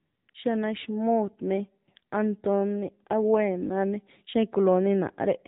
Xiná ná xmud ni, ¿a ntony?, ¿a gwen nahny?,¿xiná gykuloony náre?